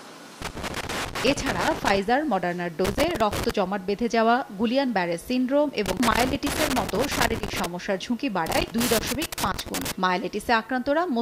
এছাড়া ফাইজার মডার্নার ডোজে রক্ত জমাট বেঁধে যাওয়া গুলিয়ান ব্যারেস সিন্ড্রোম এবং মায়ালিটিসের মতো শারীরিক সমস্যার ঝুঁকি বাড়ায় দুই দশমিক পাঁচ গুণ মায়ালিটিসে আক্রান্তরা